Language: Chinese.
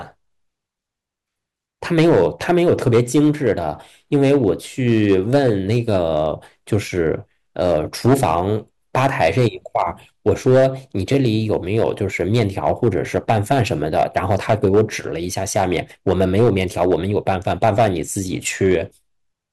它没有，它没有特别精致的，因为我去问那个就是呃厨房吧台这一块儿，我说你这里有没有就是面条或者是拌饭什么的，然后他给我指了一下下面，我们没有面条，我们有拌饭，拌饭你自己去